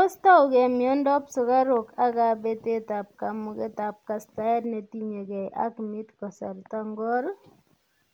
Tos tougei miondop sukaruk ak kabetetab kamugetab kastaet netinyegei ak midd kasarta ngor?